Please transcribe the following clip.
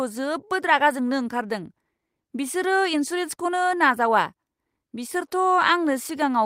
जोबोद रागा जोंनो ओंखारदों, बिसोरो इनसुरेन्सखौनो नाजावा, बिसोरथ' आंनो सिगाङाव